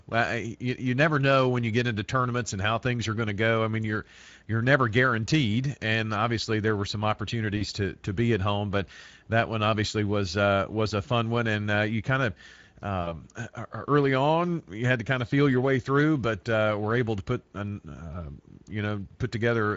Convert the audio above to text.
well, you, you never know when you get into tournaments and how things are going to go. I mean, you're you're never guaranteed, and obviously there were some opportunities to, to be at home, but that one obviously was uh, was a fun one, and uh, you kind of. Um, early on, you had to kind of feel your way through, but uh, were able to put, an, uh, you know, put together